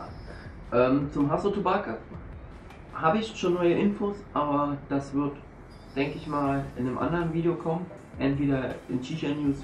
ähm, zum Hasso-Tobak habe ich schon neue Infos, aber das wird denke ich mal, in einem anderen Video kommen. Entweder in Chicha News